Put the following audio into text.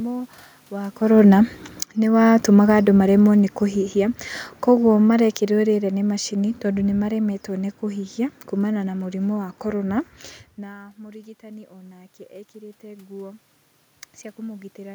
wa korona nĩ watũmaga andũ maremwo nĩ kũhihia, kũoguo marekĩrwo rĩera nĩ macini tondũ nĩ maremetwo nĩ kũhihia kumana na mũrimũ wa korona na mũrigitani onake ekĩrĩte nguo cia kũmũgitĩra